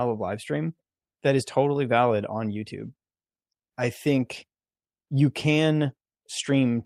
of live stream that is totally valid on YouTube. I think you can stream